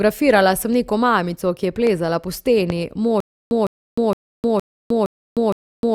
Fotografirala sem neko mamico ki je plezala po steni, mož